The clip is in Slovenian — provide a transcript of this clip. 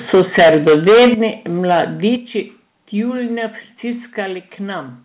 so se radovedni mladiči tjulnjev stiskali k nam.